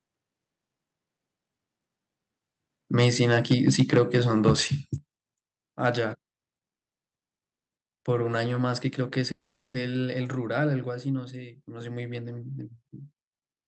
Medicina aquí sí creo que son doce Allá, por un año más que creo que es el, el rural, algo así, no sé, no sé muy bien de,